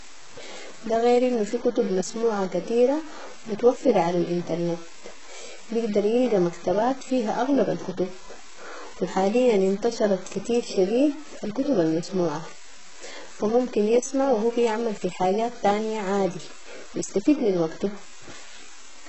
دة غير انه في كتب مسموعة كتيرة متوفره علي الانترنت. بيقدر يلقي مكتبات فيها اغلب الكتب وحاليا انتشرت كتير شديد الكتب المسموعه فممكن يسمع وهو بيعمل في حاجات تانيه عادي ويستفيد من وقته.